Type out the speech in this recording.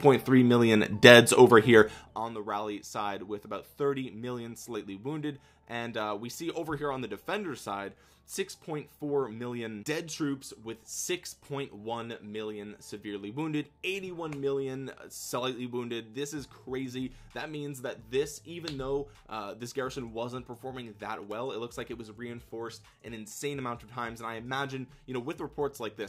2.3 million deads over here on the rally side with about 30 million slightly wounded and uh, we see over here on the defender side 6.4 million dead troops with 6.1 million severely wounded 81 million slightly wounded this is crazy that means that this even though uh, this garrison wasn't performing that well it looks like it was reinforced an insane amount of times and I imagine you know with reports like this